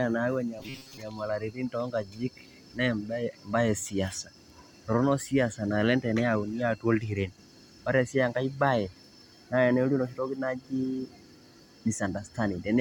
nayau nyamalaritin too nkajijik naa embaye e siasa, torono siasa naleng' teneyauni atua oltiren. Ore sii enkae baye naa tenolotu enoshi toki naji misunderstanding